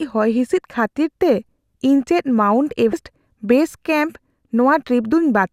ᱦᱚᱭᱦᱤᱥᱤᱫ ᱠᱷᱟᱹᱛᱤᱨᱛᱮ , ᱤᱧ ᱪᱮᱫ ᱢᱟᱣᱩᱱᱴ ᱮᱵᱷᱟᱨᱮᱥᱴ ᱵᱮᱥ ᱠᱮᱹᱢᱯᱨᱮ ᱱᱚᱣᱟ ᱴᱨᱤᱯ ᱫᱩᱧ